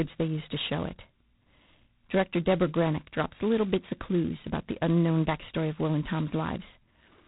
words they use to show it. Director Deborah Granik drops little bits of clues about the unknown backstory of Will and Tom's lives.